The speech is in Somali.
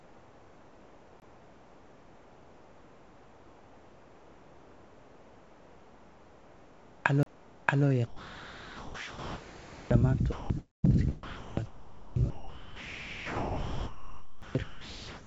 mashakalka iyo canaha marka canaha marka laqudaxdaro waxa loo yaqano mashakalka damantoot dadka waxay uqatan inu yahay sheey aad umacan iskukudarkisa aad